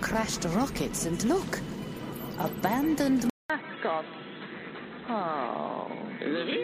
crashed rockets, and look, Abandoned mascots. Oh. Reveal